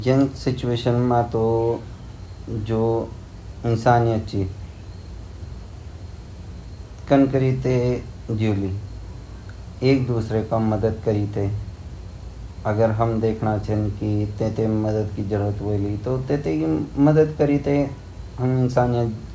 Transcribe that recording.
ल्यो सारा समुद्रो पाणी जमीन मा ऐग्यो अर उंगा घर दबिग्या अर लोग भी दबिन ता हमा माना येन हमते सिखंड की हमुन उंगी मदद कन जांड अपू भी जांड अर अपरा आस